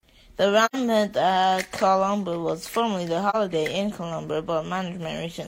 The Ramada Colombo was formerly the Holiday Inn Colombo but management recently